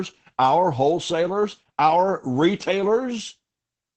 our wholesalers, our retailers?